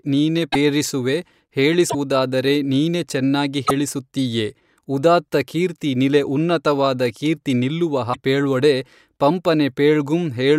ನೀನೆ ಪೇಱಿಸುವೆ ಹೇಳಿಸುವುದಾದರೆ ನೀನೆ ಚೆನ್ನಾಗಿ ಹೇಳಿಸುತ್ತೀಯೆ ಉದಾತ್ತ ಕೀರ್ತಿ ನಿಲೆ ಉನ್ನತವಾದ ಕೀರ್ತಿ ನಿಲ್ಲುವ ಪೇೞ್ವೊಡೆ ಪಂಪನೆ ಪೇೞ್ಗುಂ